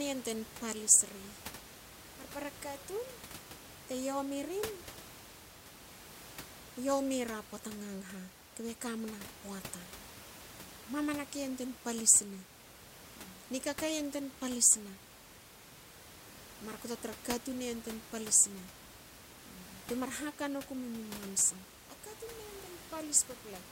yantwein palis ri. Parpara katun. te yomi rin. yomi era poata ngangha kbe kamna poata mamana ke yantuein palis ne. Nikaka yantuein palis ne markto tra katun e yantuein palisne. Te mi mar haka noku sme mi mansa. Katun mne yantein palis papla